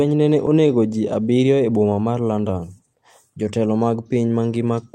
nene onego ji 7 e boma mar London, jotelo mag piny mangima